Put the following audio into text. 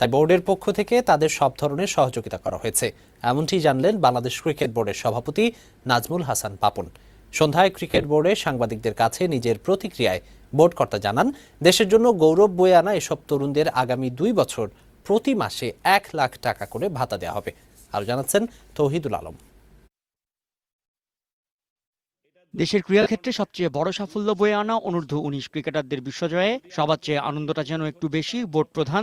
তাই বোর্ডের পক্ষ থেকে তাদের সব ধরনের সহযোগিতা করা হয়েছে এমনটি জানলেন বাংলাদেশ ক্রিকেট বোর্ডের সভাপতি নাজমুল হাসান পাপন সন্ধ্যায় ক্রিকেট বোর্ডে সাংবাদিকদের কাছে নিজের প্রতিক্রিয়ায় বোর্ডকর্তা জানান দেশের জন্য গৌরব বয়ে আনা এসব তরুণদের আগামী দুই বছর প্রতি মাসে এক লাখ টাকা করে ভাতা দেওয়া হবে আরও জানাচ্ছেন তৌহিদুল আলম দেশের ক্রীড়াক্ষেত্রে সবচেয়ে বড় সাফল্য বয়ে আনা অনূর্ধ্ব উনিশ ক্রিকেটারদের বিশ্বজয়ে সবার চেয়ে আনন্দটা যেন একটু বেশি বোর্ড প্রধান